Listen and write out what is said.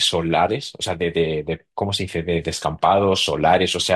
solares, o sea, de, de, de- ¿cómo se dice? De descampados, solares, o sea,